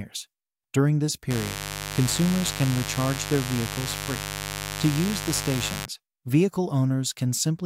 During this period, consumers can recharge their vehicles free. To use the stations, Vehicle owners can simply